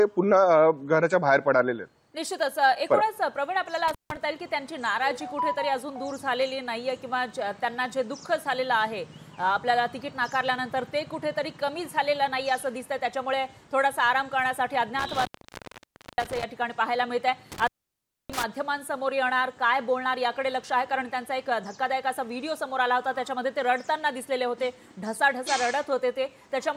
पुन्हा घराच्या बाहेर पडालेले आहेत निश्चितच एकूणच प्रवीण आपल्याला म्हणता येईल की त्यांची नाराजी कुठेतरी अजून दूर झालेली नाहीये किंवा त्यांना जे दुःख झालेलं आहे आपल्याला तिकीट नाकारल्यानंतर ते कुठेतरी कमी झालेलं नाही असं दिसतंय त्याच्यामुळे थोडासा आराम करण्यासाठी अज्ञातवासामध्ये ठिकाणी पाहायला मिळत आहे माध्यमांसमोर येणार काय बोलणार याकडे लक्ष आहे कारण त्यांचा एक धक्कादायक असा व्हिडिओ समोर आला होता त्याच्यामध्ये ते रडताना दिसलेले होते ढसा ढसा रडत होते ते त्याच्यामुळे